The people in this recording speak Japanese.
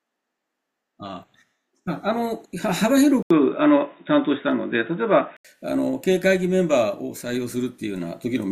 あまあ、あの、は幅広く、あの、担当したので、例えば、あの、経営会議メンバーを採用するっていうような時の